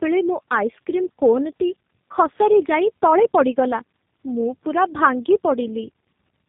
ମୋ ଆଇସ୍କ୍ରିମ୍ କୋନ୍‌ଟି ଖସରି ଯାଇ ତଳେ ପଡ଼ିଗଲା ମୁଁ ପୂରା ଭାଙ୍ଗିପଡ଼ିଲି।